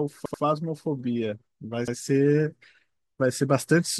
o Phasmophobia. Vai ser Vai ser bastante